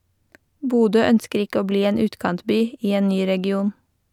Bodø ønsker ikke å bli en utkantby i en ny region.